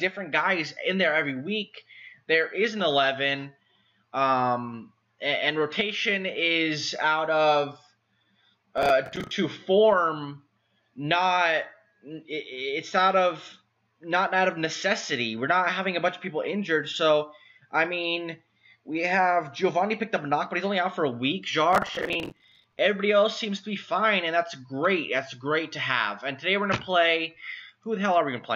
different guys in there every week. There is an eleven, um, and, and, rotation is out of uh, due to form, not it's out of not out of necessity. We're not having a bunch of people injured, so I mean we have Giovanni picked up knock, but he's only out for a week. George, I mean, everybody else seems to be fine, and that's great. That's great to have. And today we're going to play. Who the hell are we going to play